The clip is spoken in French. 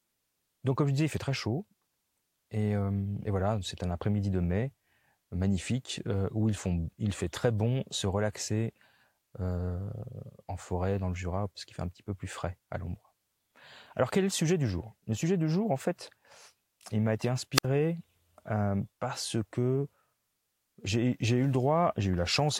Donc comme je disais, il fait très chaud. Et, euh, voilà, c'est un après-midi de mai, magnifique, où il fait très bon se relaxer en forêt, dans le Jura, parce qu'il fait un petit peu plus frais à l'ombre. Alors quel est le sujet du jour Le sujet du jour, en fait, il m'a été inspiré parce que j'ai eu le droit, j'ai eu la chance